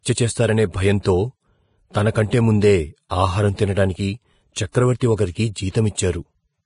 హత్య చేస్తారనే భయంతో, తనకంటే ముందే ఆహారం తినడానికి చక్రవర్తి ఒకరికి జీతం ఇచ్చారు.